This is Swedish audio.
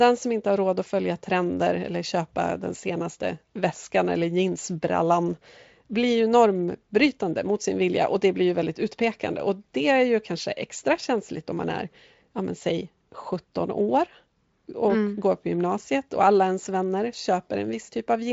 den som inte har råd att följa trender eller köpa den senaste väskan eller jeansbrallan blir ju normbrytande mot sin vilja och det blir ju väldigt utpekande. Och det är ju kanske extra känsligt om man är, ja men säg 17 år och mm. går på gymnasiet och alla ens vänner köper en viss typ av